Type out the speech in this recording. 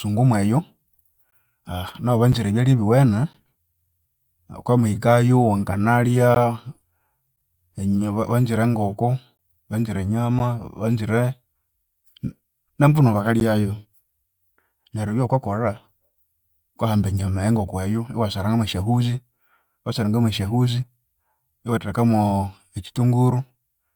mweyo nabu banzire ebyalya ebyowene, wukabya wamahika yo wanganalya banzire enkoko, banzire enyama, banzire nembunu bakalyayu, neryu byawukakolha wukahamba enyama eyo enkoko eyo iwasaranga mwesyahuzi, iwasaranga mwesyahuzi, iwathekamo ekyithunguru,